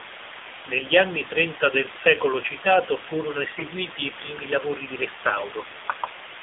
Negli anni trenta del secolo citato furono eseguiti i primi lavori di restauro.